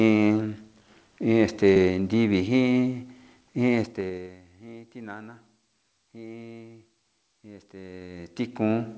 iin iin este nrivi njin iin estde iin tinana iin iin este tikon,